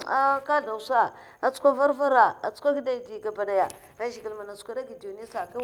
kaldausa, a tsuko varvara, atsuka gidaidi gabakidaya an zhigile man atsukoda a ged duniya sa nka